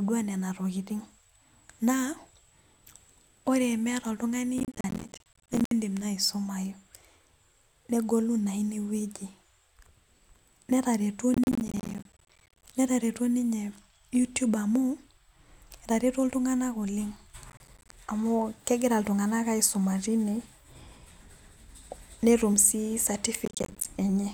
atodua nena tokiting ,naa ore miyata oltungani intanet nimidim naa aisumayu negolu naa ineweji. netareto ninye youtube amu etareto iltunganak oleng amu kegira iltunganak aisuma tine netum sii satifiket enye.